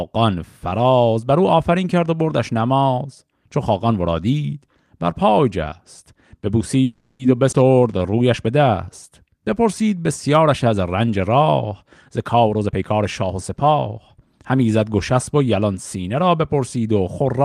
فراز بر او آفرین کرد و بردش نماز چون خاقان ورادید بر پای جست بوسید و بسترد رویش به دست بپرسید بسیارش از رنج راه ز کار و ز پیکار شاه و سپاه همی زد گشسب و یلان سینه را بپرسید و خراد